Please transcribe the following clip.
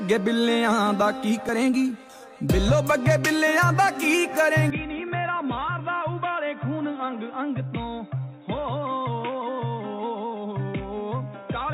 ਬੱਗੇ ਬਿੱਲਿਆਂ ਦਾ ਕੀ ਕਰੇਂਗੀ ਬਿੱਲੋ ਬੱਗੇ ਬਿੱਲਿਆਂ ਦਾ ਕੀ ਕਰੇਂਗੀ ਨੀ ਮੇਰਾ ਮਾਰਦਾ ਉਬਾਲੇ ਖੂਨ ਅੰਗ ਅੰਗ ਤੋਂ ਹੋ ਕਾਲੇ